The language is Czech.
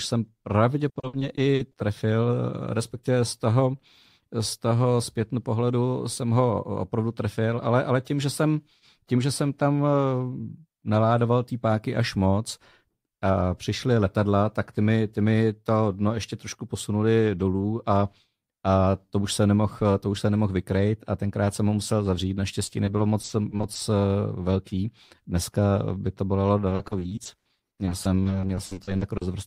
jsem pravděpodobně i trefil, respektive z toho, z toho zpětnu pohledu jsem ho opravdu trefil, ale, ale tím, že jsem, tím, že jsem tam eh, naládoval ty páky až moc, a přišly letadla, tak ty mi, ty mi to dno ještě trošku posunuli dolů a, a to už se nemohl, to už se nemohl vykrejt a tenkrát jsem ho musel zavřít. Naštěstí nebylo moc, moc eh, velký. Dneska by to bylo daleko víc. Měl jsem, měl jsem to jinak